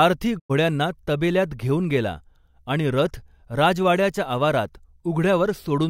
सारथी घोड्यांना तबेल्यात घेऊन गेला आणि रथ राजवाड्याच्या आवारात उघड्यावर सोडून